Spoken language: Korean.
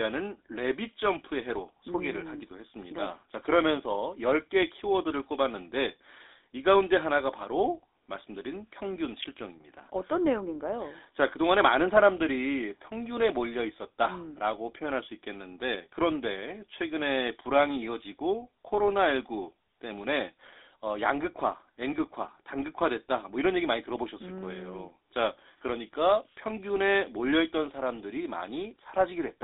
준비하는 레빗 점프의 해로 소개를 음. 하기도 했습니다. 네. 자, 그러면서 10개 키워드를 꼽았는데 이 가운데 하나가 바로 말씀드린 평균 실종입니다. 어떤 내용인가요? 자, 그동안에 많은 사람들이 평균에 몰려 있었다라고 음. 표현할 수 있겠는데 그런데 최근에 불황이 이어지고 코로나19 때문에 어, 양극화, N극화, 단극화됐다. 뭐 이런 얘기 많이 들어보셨을 음. 거예요. 자, 그러니까 평균에 몰려있던 사람들이 많이 사라지게 됐다.